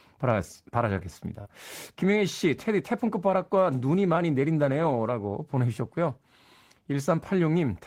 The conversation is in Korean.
바라겠습니다. 김영희 씨, 테디 태풍급 바락과 눈이 많이 내린다네요. 라고 보내주셨고요. 1386님,